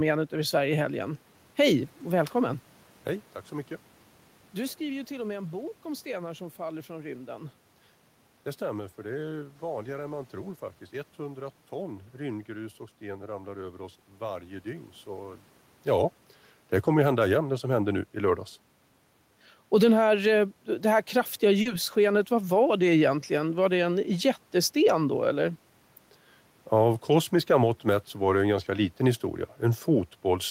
över Sverige i helgen. Hej och välkommen! Hej, tack så mycket! Du skriver ju till och med en bok om stenar som faller från rymden. Det stämmer, för det är vanligare än man tror faktiskt. 100 ton rymdgrus och sten ramlar över oss varje dygn. Så ja, det kommer ju hända igen, det som hände nu i lördags. Och den här, eh, det här kraftiga ljusskenet, vad var det egentligen? Var det en jättesten då, eller? Av kosmiska mått mätt så var det en ganska liten historia. En fotbollsstor